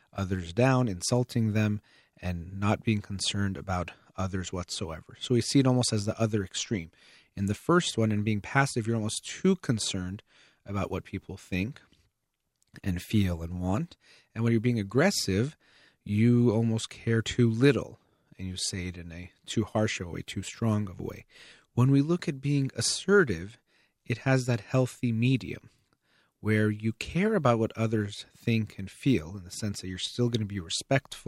others down, insulting them, and not being concerned about others whatsoever. So we see it almost as the other extreme. In the first one, in being passive, you're almost too concerned about what people think and feel and want. And when you're being aggressive, you almost care too little, and you say it in a too harsh of a way, too strong of a way. When we look at being assertive, it has that healthy medium where you care about what others think and feel in the sense that you're still going to be respectful,